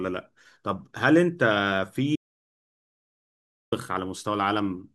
لا طب هل انت في المطابخ على مستوى العالم